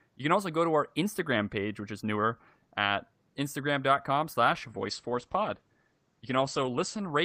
You can also go to our Instagram page, which is newer, at instagram.com slash voiceforcepod. You can also listen, rate,